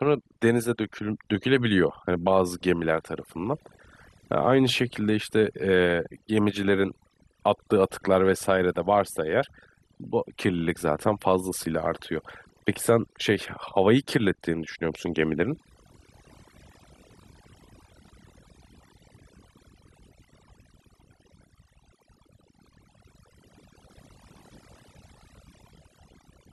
sonra denize dökül, dökülebiliyor. Hani bazı gemiler tarafından. Ha, Aynı şekilde işte e, gemicilerin attığı atıklar vesaire de varsa eğer bu kirlilik zaten fazlasıyla artıyor. Peki sen şey havayı kirlettiğini düşünüyor musun gemilerin?